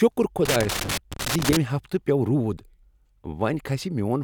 شکر خدایس کن ز ییٚمہ ہفتہٕ پیوٚو روٗد۔ وۄنۍ کھسہ میون